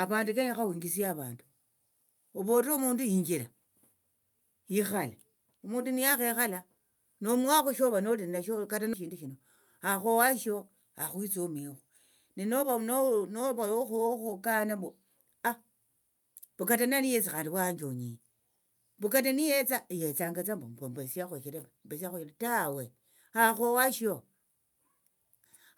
avandu kenyakha winjisie avandu ovolire omundu yinjira ikhala omundu niyakhekhala nomuhakho shova noli nasho kata eshindu shino hakhu owashio akhwitsomiekho nova wokhukananga mbu kata nani yesi wayanjonyie mbu kata neyetsa yetsanga tsa mbu mbesiakhu eshileve mbesiakhu eshileve tawe hakho owasho